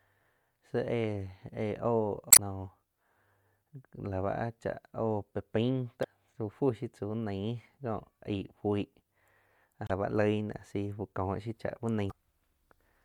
sí éh-éh óh, noh lá báh áh cháh óh pepain úh fú shiu tzáh úh nain kó aig fuih la bá loig náh asi úh kó shiu cha úh nai